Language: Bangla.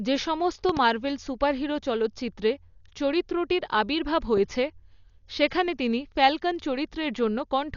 যে সমস্ত মার্ভেল সুপারহিরো চলচ্চিত্রে চরিত্রটির আবির্ভাব হয়েছে সেখানে তিনি ফ্যালকন চরিত্রের জন্য কণ্ঠ